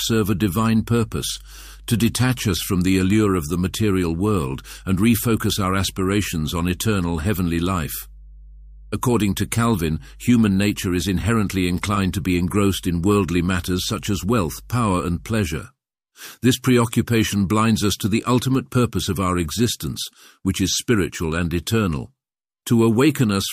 serve a divine purpose to detach us from the allure of the material world and refocus our aspirations on eternal heavenly life. According to Calvin, human nature is inherently inclined to be engrossed in worldly matters such as wealth, power, and pleasure. This preoccupation blinds us to the ultimate purpose of our existence, which is spiritual and eternal. To awaken us